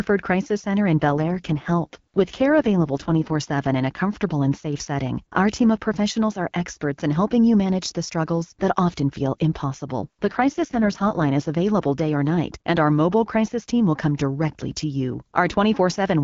Harford Crisis Center in Bel Air can help. With care available 24 7 in a comfortable and safe setting, our team of professionals are experts in helping you manage the struggles that often feel impossible. The Crisis Center's hotline is available day or night, and our mobile crisis team will come directly to you. Our 24 7